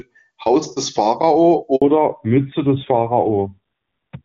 „Haus des Pharao“ oder „Mütze des Pharao“.